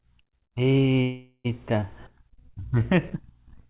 Eita.